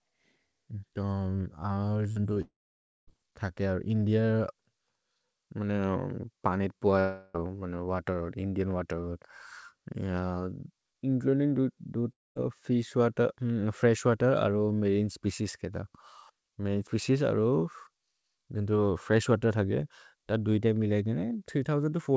There so that's why India means water water, Indian water including two fish water fresh water and marine species mere fishes. अरो fresh water थगे, त दुइ तए मिले गिने three thousand to four